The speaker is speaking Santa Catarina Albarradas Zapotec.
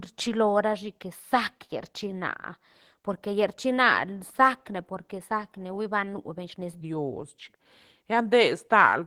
rchilo rashi que sac llal rchïna porque llal rchïna sac ne porque sac ne huí ba nu beñ she nes dios chic lla nde stal rashi